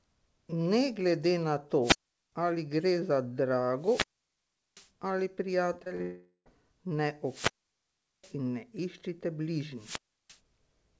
Ne glede na to, ali gre za drago ali prijatelja, ne in ne iščite bližnjic.